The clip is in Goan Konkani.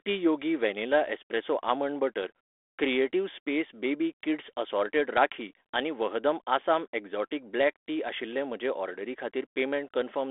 योगी vanilla espresso almond butter , creative space baby kids assorted rakhi आनी Vahdam Assam exotic black tea आशिल्ले म्हजे ऑर्डरी खातीर पेमेंट कन्फर्म